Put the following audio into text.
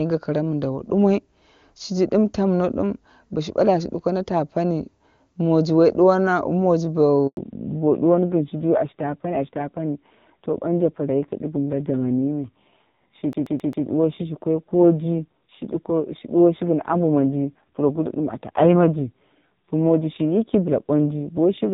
yinge kare midawo dumoi. Shiji dun tamno dim boshi ɓale a shi duko na ta paniu moji woi ɗuwana, moji bo duwoni gin shi jiu ashi ta pani, ashi ta pani, to ɓanje prayiki dikkim la jamani me. Shi duwoshi shi koi koji. Shi duwoi shi gin ambo monji puroguru dim an aimaji. Bo moji shi yiki bla bonji, bo woi shi din wonduwoi